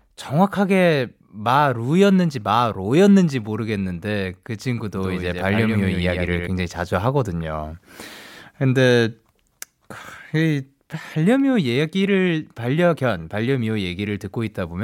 정확하게 마루였는지 마로였는지 모르겠는데 그 친구도 이제 반려묘 이야기를 굉장히 자주 하거든요. 근데 이 반려묘 얘기를 반려견, 반려묘 얘기를 듣고 있다